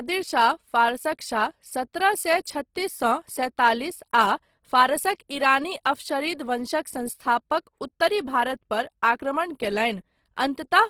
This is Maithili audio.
शाह, फारसक शाह 'सत्रह सए छत्तिस सँ सैंतालिस' आ फारसक ईरानी अफशरीद वंशक संस्थापक उत्तरी भारत पर आक्रमण कयलनि, अन्ततः